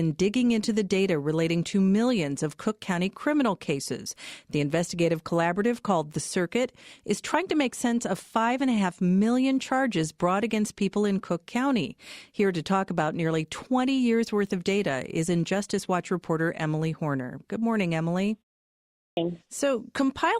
been digging into the data relating to millions of Cook County criminal cases. The investigative collaborative called The Circuit is trying to make sense of five and a half million charges brought against people in Cook County. Here to talk about nearly 20 years worth of data is Injustice Watch reporter Emily Hoerner. Good morning, Emily. morning. So, compiling